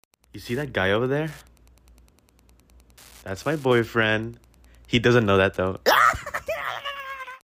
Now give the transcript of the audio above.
You see that guy over there? That's my boyfriend. He doesn't know that though.